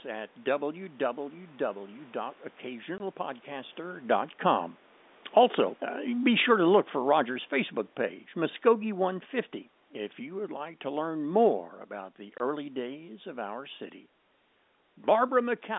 at www.occasionalpodcaster.com. Also, uh, be sure to look for Roger's Facebook page, Muskogee 150, if you would like to learn more about the early days of our city. Barbara